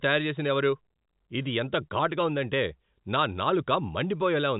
తయారు చేసింది ఎవరు? ఇది ఎంత ఘాటుగా ఉందంటే, నా నాలుక మండిపోయేలా ఉంది.